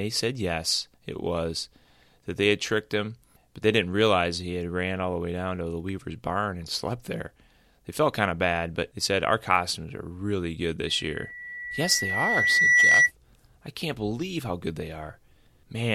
they said yes, it was. That they had tricked him, but they didn't realize he had ran all the way down to the Weaver's barn and slept there. They felt kind of bad, but they said, Our costumes are really good this year. Yes, they are, said Jeff. I can't believe how good they are. Man,